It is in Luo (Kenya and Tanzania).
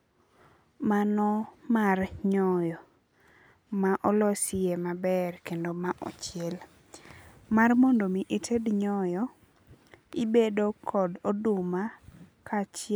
mano mar nyoyo ma olos yie maber kendo ma ochiel. Mar mondo mi ited nyoyo ibedo kod oduma kachiel